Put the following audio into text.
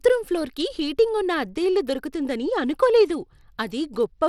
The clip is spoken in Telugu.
బాత్రూమ్ ఫ్లోర్కి హీటింగ్ ఉన్న అద్దె ఇల్లు దొరుకుతుందని అనుకోలేదు. అది గొప్ప